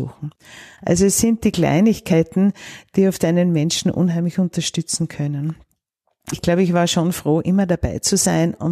Also es sind die Kleinigkeiten, die oft einen Menschen unheimlich unterstützen können. ich glaube, ich war schon froh, immer dabei zu sein. Und